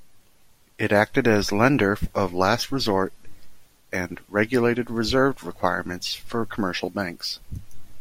It acted as lender of last resort and regulated reserve requirements for commercial banks.